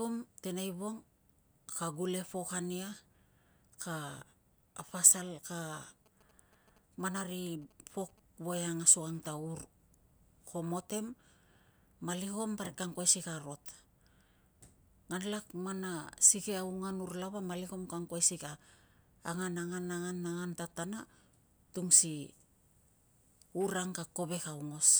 teneivong ka gule pok ania. Ka pasal ka man ari pok voiang asukang ta ur ko motem, malikom parik ka angkuai si ka rot. Nginlak man a sikei a ungan ur lava malikom ka angkuai si ka angan angan angan angan tatana tung si ur ang ki kovek aungos.